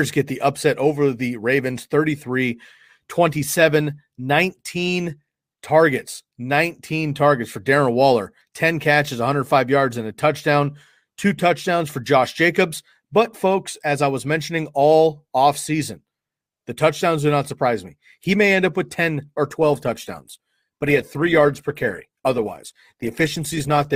get the upset over the Ravens 33 27, 19 targets, 19 targets for Darren Waller, 10 catches, 105 yards, and a touchdown. Two touchdowns for Josh Jacobs, but, folks, as I was mentioning all offseason, the touchdowns do not surprise me. He may end up with 10 or 12 touchdowns, but he had three yards per carry otherwise. The efficiency is not